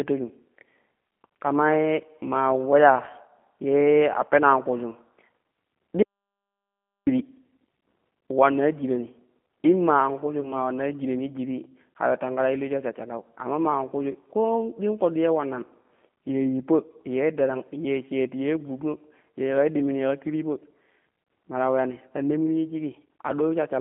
kattajum ƙama ye maa uleya ye a peno an ƙuujum ding anjiri wannani jirani in maa anƙuujum maa wannai jirani in maa anƙuukim maa wannai jirani jirii ka ule tanka ta illajui ya shashshalau, amma maa anƙuuju koo ding ƙoɗɗinee ulannan ye yippa ye darang ye shaat, ye vubna, ye ka ye dimin, ye ƙa ƙiryippa ina ta uleyani ta nemrujui shigi a do shashshalaum